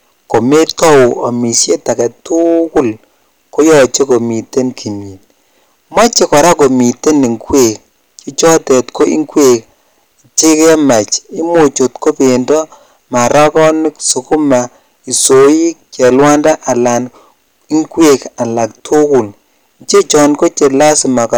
kometou amisiet age tugul koyoche komiten kimiet moche kora komiten ngwek Che choton ko ngwek Che kemach Imuch ko bendo, maragonik, sukuma, isoik, chelwanda anan ngwek alak tugul ichechon ko Che lazima